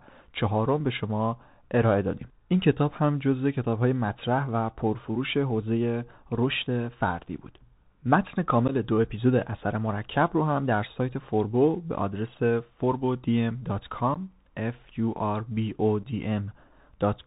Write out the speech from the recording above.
چهارم به شما ارائه دادیم این کتاب هم جزو کتاب های مطرح و پرفروش حوزه رشد فردی بود متن کامل دو اپیزود اثر مرکب رو هم در سایت فوربو به آدرس forbodm.com f u r b o d m.com